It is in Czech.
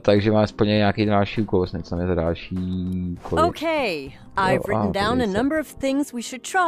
takže máme splněný nějaký další úkol, snad tam je další kolik. Okay, I've written down a number of things we should try